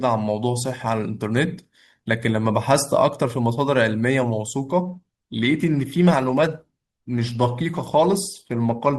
عن موضوع صحي على الانترنت لكن لما بحثت اكتر في مصادر علميه موثوقه لقيت ان في معلومات مش دقيقه خالص في المقال